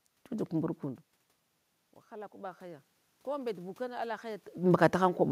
jiyak mburukundo, wahala kwaɓa haya ko mbet vukna ala hayat mbakata han kwaɓa